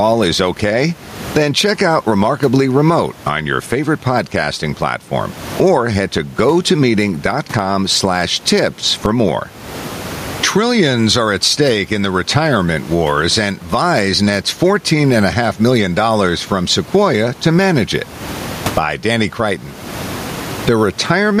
call is okay? Then check out Remarkably Remote on your favorite podcasting platform or head to gotomeeting.com slash tips for more. Trillions are at stake in the retirement wars, and Vise nets $14.5 million from Sequoia to manage it. By Danny Crichton. The retirement